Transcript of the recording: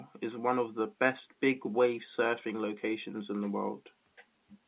is one of the best big wave surfing locations in the world.